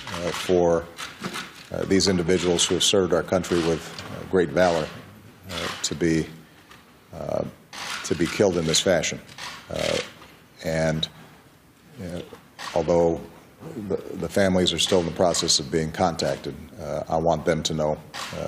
uh, for these individuals who have served our country with great valor to be to be killed in this fashion. and although the, the, families are still in the process of being contacted. Uh, I want them to know uh,